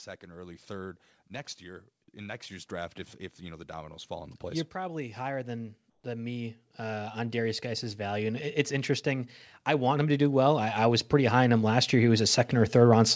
second, early third next year in next year's draft if if you know the dominoes fall into place. You're probably higher than than me uh, on Derrius Guice's value, and it's interesting. I want him to do well. I, I, was pretty high on him last year. He was a second or third round